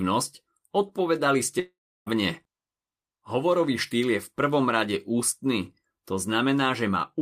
odpovedali ste správne. Hovorový štýl je v prvom rade ústny, to znamená, že má